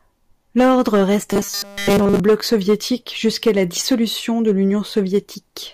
L'ordre resta secret dans le bloc soviétique jusqu'à la dissolution de l'Union soviétique.